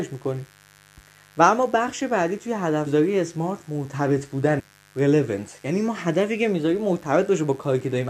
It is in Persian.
میکنیم و اما بخش بعدی توی هدف گذاری اسمارت مرتبط بودنه relevant یعنی ما هدفی که میذاریم مرتبط باشه با کاری که داریم